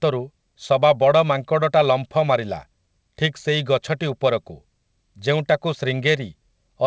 ଭିତରୁ ସବା ବଡ଼ ମାଙ୍କଡ଼ଟା ଲମ୍ଫ ମାରିଲା ଠିକ ସେଇ ଗଛଟି ଉପରକୁ, ଯେଉଁଟାକୁ ଶ୍ରୀଙ୍ଗେରୀ